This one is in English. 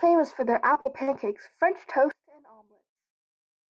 famous for their apple pancakes, French toast, and omelettes.